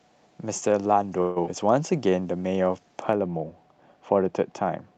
Mister Orlando is once again the mayor of Palermo for the third time